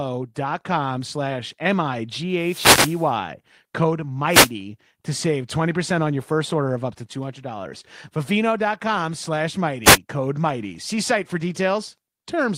dot com slash M-I-G-H-T-Y. Code mighty to save 20% on your first order of up to $200. Vivino.com slash mighty. Code mighty. See site for details. Terms